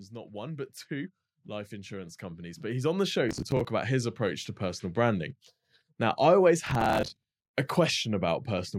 not one, but two life insurance companies, but he's on the show to talk about his approach to personal branding. Now, I always had a question about personal